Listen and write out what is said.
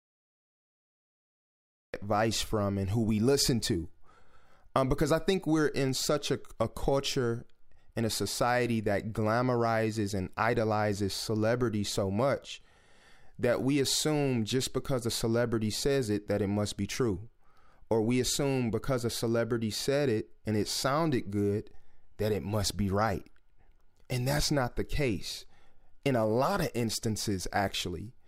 advice from and who we listen to. Um, because I think we're in such a, a culture and a society that glamorizes and idolizes celebrity so much that we assume just because a celebrity says it that it must be true. Or we assume because a celebrity said it and it sounded good that it must be right. And that's not the case in a lot of instances, actually.